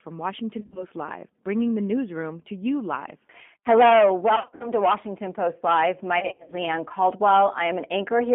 from Washington Post Live, bringing the newsroom to you live. Hello, welcome to Washington Post Live. My name is Leigh Ann Caldwell. I am an anchor here